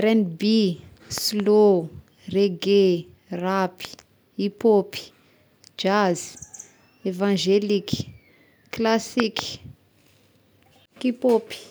Rnb, slow, reggea, rapy, hip hop, jazz, evangeliky, klasiky, kipôpy.